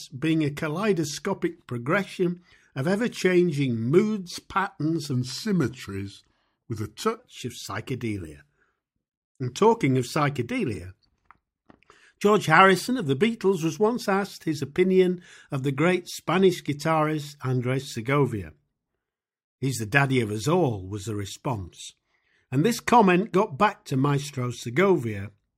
being a kaleidoscopic progression of ever changing moods, patterns, and symmetries with a touch of psychedelia. And talking of psychedelia, George Harrison of the Beatles was once asked his opinion of the great Spanish guitarist Andres Segovia. He's the daddy of us all, was the response. And this comment got back to Maestro Segovia,